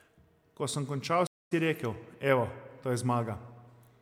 Ko sem končal si rekel, evo, to je zmaga.